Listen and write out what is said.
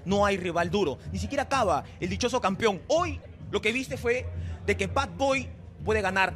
no hay rival duro. Ni siquiera Cava, el dichoso campeón. Hoy lo que viste fue de que Bad Boy puede ganar